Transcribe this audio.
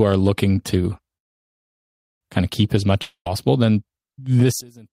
are looking to kind of keep as much possible, then this isn't the this isn't probably the,